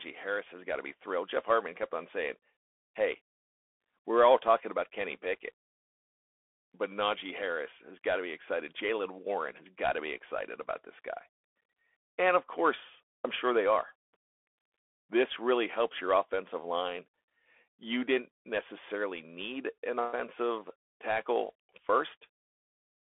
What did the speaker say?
Harris has got to be thrilled. Jeff Hartman kept on saying, Hey, we're all talking about Kenny Pickett, but Najee Harris has got to be excited. Jaylen Warren has got to be excited about this guy. And of course, I'm sure they are. This really helps your offensive line. You didn't necessarily need an offensive tackle first